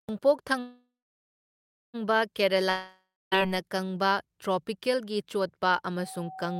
ꯅꯣꯡꯄꯣꯛ ꯊꯪꯕ ꯀꯦꯔꯥꯂꯥꯗ ꯍꯦꯟꯅ ꯀꯪꯕ ꯇ꯭ꯔꯣꯄꯤꯀꯦꯜꯒꯤ ꯆꯣꯠꯄ ꯑꯃꯁꯨꯡ ꯀꯪꯕ ꯑꯌꯤꯡ ꯑꯁꯥ ꯑꯃ ꯂꯩ꯫